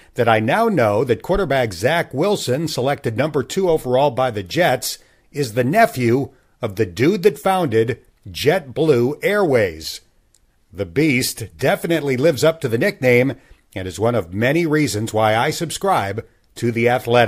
that I now know that quarterback Zach Wilson, selected number two overall by the Jets, is the nephew of the dude that founded JetBlue Airways. The Beast definitely lives up to the nickname and is one of many reasons why I subscribe to The Athletic.